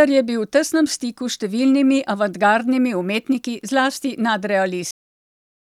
je bil v tesnem stiku s številnimi avantgardnimi umetniki, zlasti nadrealisti.